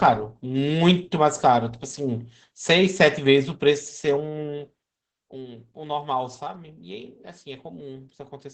caro. Muito mais caro. Tipo assim, seis, sete vezes o preço de ser um, um, um normal, sabe? E aí, assim, é comum isso acontecer